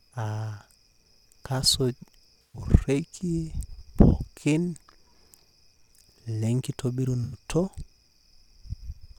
aa kasuj orekie pooki lenkitobirunoto